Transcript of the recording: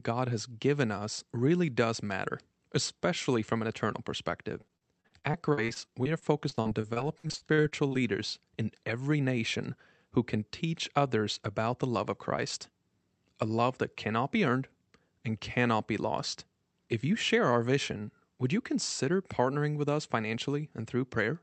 God has given us really does matter, especially from an eternal perspective. At Grace, we are focused on developing spiritual leaders in every nation who can teach others about the love of Christ, a love that cannot be earned and cannot be lost. If you share our vision, would you consider partnering with us financially and through prayer?